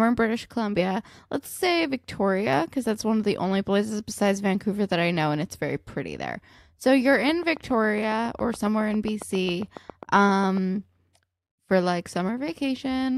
in British Columbia. Let's say Victoria, because that's one of the only places besides Vancouver that I know, and it's very pretty there. So you're in Victoria or somewhere in BC um, for like summer vacation,